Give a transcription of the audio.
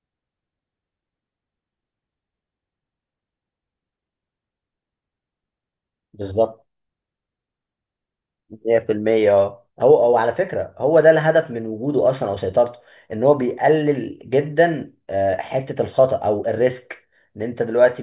بالظبط 100% اه هو او على فكره هو ده الهدف من وجوده اصلا او سيطرته ان هو بيقلل جدا آه، حته الخطا او الريسك ان انت دلوقتي